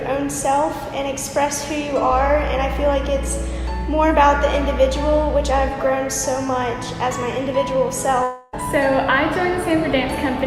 own self and express who you are, and I feel like it's more about the individual, which I've grown so much as my individual self. So I joined the Samford Dance